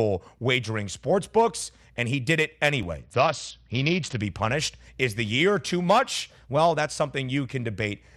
legal wagering sports books and he did it anyway. Thus, he needs to be punished. Is the year too much? Well, that's something you can debate